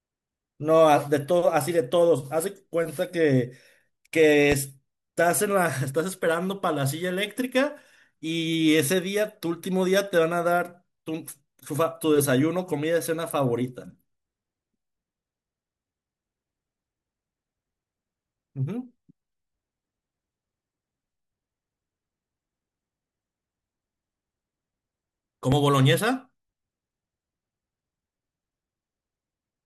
No, a- de todo, así de todos. Haz de cuenta que, que estás en la, estás esperando para la silla eléctrica y ese día, tu último día, te van a dar tu, su fa- tu desayuno, comida, cena favorita. Ujú. ¿Como boloñesa?